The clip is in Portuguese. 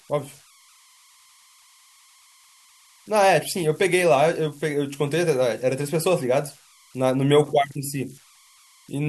óbvio. Não, é, tipo assim, eu peguei lá, eu, pe- eu te contei, era três pessoas, tá ligado? Na, no meu quarto em si. E